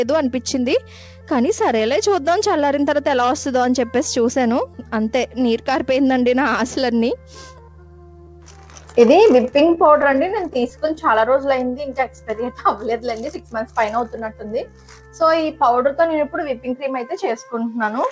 అనిపించింది కానీ సరేలే చూద్దాం చల్లారిన తర్వాత ఎలా వస్తుందో అని చెప్పేసి చూశాను అంతే నీరు కారిపోయిందండి నా ఆశలన్నీ ఇది విప్పింగ్ పౌడర్ అండి నేను తీసుకుని చాలా రోజులు అయింది ఇంకా ఎక్స్పైరీ అయితే అవ్వలేదులేండి సిక్స్ మంత్స్ పైన అవుతున్నట్టుంది సో ఈ పౌడర్తో నేను ఇప్పుడు విప్పింగ్ క్రీమ్ అయితే చేసుకుంటున్నాను